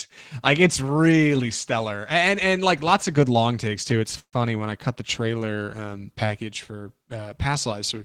like it's really stellar and and like lots of good long takes too it's funny when i cut the trailer um package for uh past lives so we